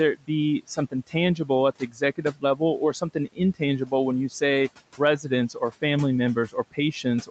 it be something tangible at the executive level or something intangible when you say, residents or family members or patients or